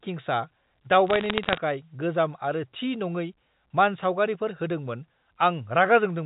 किंग्सआ दावबायनायनि थाखाय गोजाम आरो थि नङै मानसावगारिफोर होदोंमोन, आं रागा जोंदोंमोन।